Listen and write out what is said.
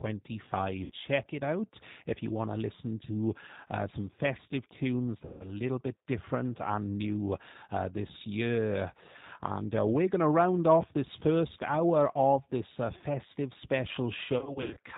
1225. Check it out if you want to listen to uh, some festive tunes that little bit different and new uh, this year. And uh, we're going to round off this first hour of this uh, festive special show with a